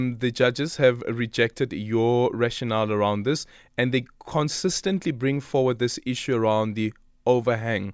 the judges have rejected your rationale around this, and they consistently bring forward this issue around the overhang.